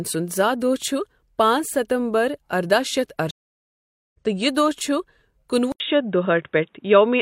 سُنٛد زاہ دۄہ چھُ پانٛژھ ستمبر ارداہ شتھ تہٕ یہِ دۄہ چھُ کُنہٕ وُہ شَتھ دُہٲٹھ پٮ۪ٹھٕ یوم